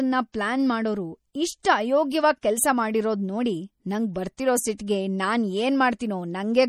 plan ಮಾಡೋರು ಇಷ್ಟ್ ಅಯೋಗ್ಯವಾಗ್‌ ಕೆಲ್ಸ ಮಾಡಿರೋದ್‌ ನೋಡಿ ನಂಗ್ ಬರ್ತಿರೋ ಸಿಟ್ಗೆ ನಾನ್‌ ಏನ್‌ ಮಾಡ್ತೀನೋ ನಂಗೇ